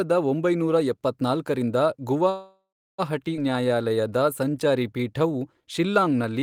ಒಂಬೈನೂರ ಎಪ್ಪತ್ನಾಲ್ಕರಿಂದ ಗುವಾಹಟಿ ನ್ಯಾಯಾಲಯದ ಸಂಚಾರಿ ಪೀಠವು ಶಿಲ್ಲಾಂಗ್ನಲ್ಲಿ